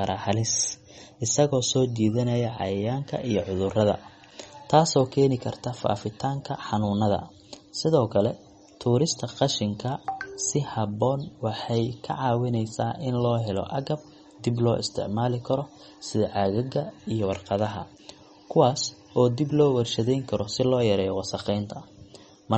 karaa halis, isagoo soo jiidanaya cayayaanka iyo cudurrada, taasoo keeni karta faafitaanka xanuunada. Sidoo kale, tuurista qashinka si habboon waxay ka caawineysaa in loo helo agab dib loo isticmaali karo, sida caagaga iyo warqadaha, kuwaas oo dib loo warshadeyn karo si loo yareeyo wasakheynta.